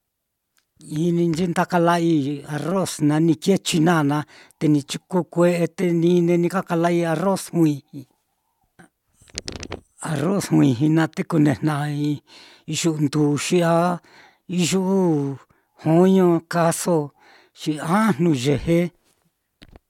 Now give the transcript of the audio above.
Ininchi nda kala'ai arroz naá ni kee chinana, te ni te ni ka kala'ai arroz juiji, arroz juiji naá te kune'ejna'a i'i iyu'u nduxi naá a iyu'u joño kaaso xi ajnu ye